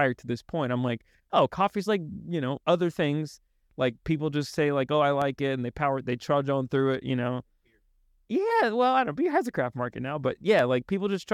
prior to this point, I'm like, oh, coffee's like, you know, other things. Like people just say like, oh, I like it, and they power, they charge on through it, you know. Yeah, well, I don't. Beer has a craft market now, but yeah, like people just